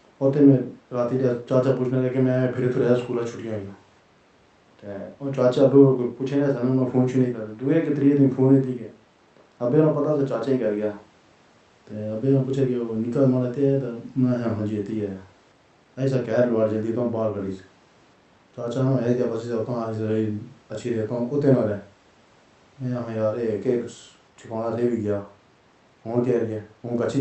ہوتے میں راتی دا۔ چاچا پُچھنے لگے کہ میں پھر تو سکول چھٹّیاں ہو۔ تب چاچا پُچھے فون نہیں کر دئے۔ تین فون کے۔ اَبے نہ پتہ تھا چاچا ہی کر گیا۔ تے اَبے نہ پُچھے کے نِکال تے نہ ہی جیتی ہے۔ ایسا کہہ رہے سن۔ جلدی سے چاچا نے کہا بس اچھی رے اُتّے نہ رہے۔ میں کیا کراں؟ اک اچھی